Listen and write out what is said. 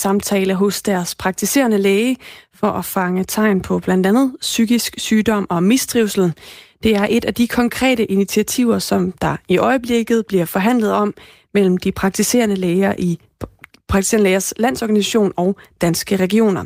hos deres praktiserende læge for at fange tegn på blandt andet psykisk sygdom og mistrivsel. Det er et af de konkrete initiativer, som der i øjeblikket bliver forhandlet om mellem de praktiserende læger i Praktiserende Lægers Landsorganisation og Danske Regioner,